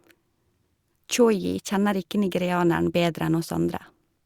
Tchoyi kjenner ikke nigerianeren bedre enn oss andre